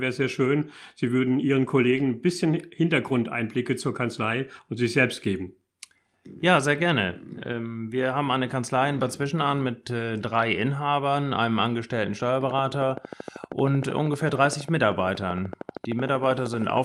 wäre es sehr schön, Sie würden Ihren Kollegen ein bisschen Hintergrundeinblicke zur Kanzlei und sich selbst geben. Ja, sehr gerne. Ähm, wir haben eine Kanzlei in Bad Zwischenahn mit äh, drei Inhabern, einem angestellten Steuerberater und ungefähr 30 Mitarbeitern. Die Mitarbeiter sind aufgeteilt